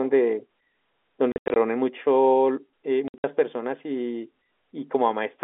donde, donde se reúnen mucho, eh, muchas personas y, y como a maestrar